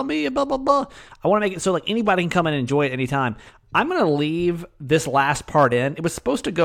me. Blah blah blah. I want to make it so like anybody can come in and enjoy it anytime. I'm gonna leave this last part in. It was supposed to go